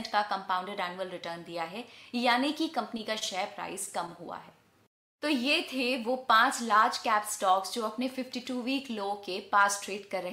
का compounded annual return दिया है यानी कि कंपनी का शेयर प्राइस कम हुआ है तो ये थे वो पांच लार्ज कैप स्टॉक्स जो अपने 52 वीक लो के पास ट्रेड कर